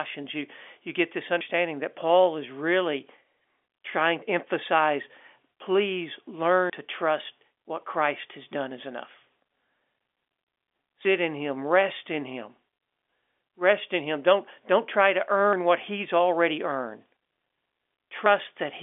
Colossians, you, you get this understanding that Paul is really trying to emphasize please learn to trust what Christ has done is enough. Sit in Him, rest in Him. Rest in him. Don't don't try to earn what he's already earned. Trust that